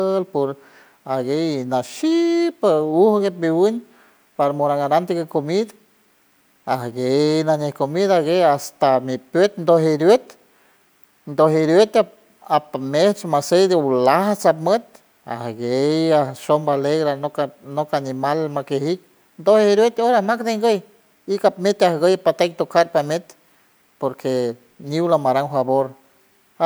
puro ague y nashii pue ujugue piwend paran mora narante aguey nane comid aguer hasta mi pet dojiriet dojiriet apomish mashiel di volas almot aguey ashom malegre anok anok animal makejit dojeriet hora maj nengueit y capmeta aguey papeit tocar palmeit porque niula maran favor